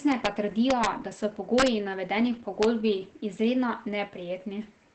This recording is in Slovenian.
pa trdijo, da so pogoji, navedeni v pogodbi, izredno neprijetni.